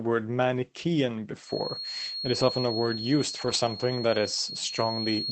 word Manichaean before. It is often a word used for something that is strongly